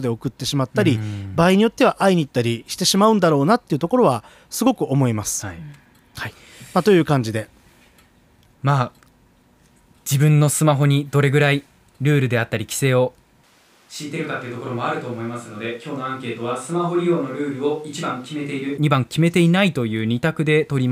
で送ってしまったり場合によっては会いに行ったりしてしまうんだろうなっていうところはすごく思います。はい、はい、まあ、という感じでまあ自分のスマホにどれぐらいルールであったり規制を敷いてるかっていうところもあると思いますので今日のアンケートはスマホ利用のルールを1番決めている2番決めていないという2択で取り